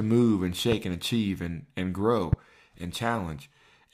move and shake and achieve and and grow and challenge.